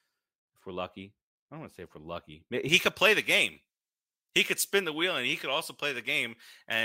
if we're lucky. I don't want to say if we're lucky. He could play the game. He could spin the wheel, and he could also play the game and